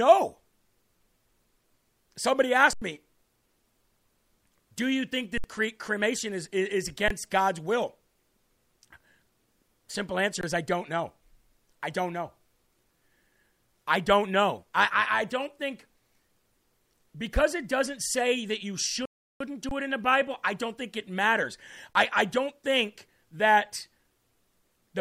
know. Somebody asked me, do you think that cre- cremation is, is, is against God's will? Simple answer is I don't know. I don't know. I don't know. I, I, I don't think, because it doesn't say that you shouldn't do it in the Bible, I don't think it matters. I, I don't think that the